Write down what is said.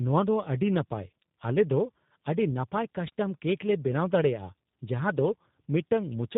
ᱱᱚᱶᱟ ᱫᱚ ᱟᱹᱰᱤ ᱱᱟᱯᱟᱭ ! ᱟᱞᱮ ᱫᱚ ᱟᱹᱰᱤ ᱱᱟᱯᱟᱭ ᱠᱟᱥᱴᱚᱢ ᱠᱮᱹᱠ ᱞᱮ ᱵᱮᱱᱟᱣ ᱫᱟᱲᱮᱭᱟᱜᱼᱟ ᱡᱟᱦᱟ ᱫᱚ ᱢᱤᱫᱴᱟᱝ ᱢᱩᱪᱟᱹᱫ